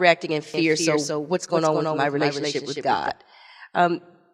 reacting in fear, so what's going on with my relationship with God? Um,